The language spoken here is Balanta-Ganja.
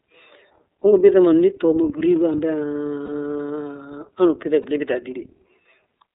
Ungi biiŧa mo ndi btoo mo bribu hanbe haaan hanu biiŧa blibiti hatide,